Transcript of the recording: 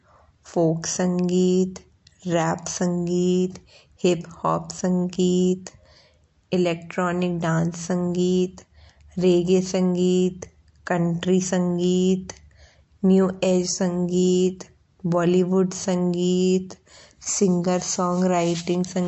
फॉक संगीत, रैप संगीत। हिप-हॉप संगीत, इलेक्ट्रॉनिक डांस संगीत, कंट्री संगीत, बॉलीवुड संगीत, सिंगर साँग राइटिंग